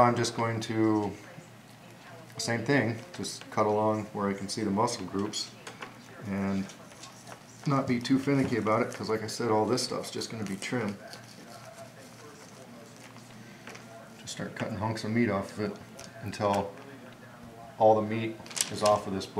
I'm just going to same thing, just cut along where I can see the muscle groups and not be too finicky about it because like I said all this stuff's just going to be trim. Just start cutting hunks of meat off of it until all the meat is off of this